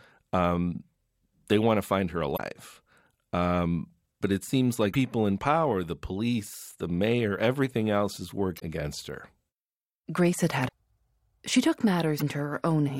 Um, they want to find her alive. Um, but it seems like people in power, the police, the mayor, everything else is working against her. Grace had had She took matters into her own